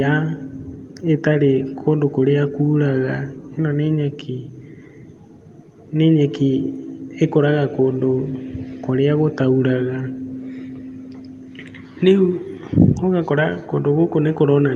ya ĩtarĩ kũndũ kũrĩa kuraga. Ĩno nĩ nyeki, nĩ nyeki ĩkũraga kũndũ kũrĩa gũtauraga. Rĩu ũgakora kũndũ gũkũ nĩ kũronania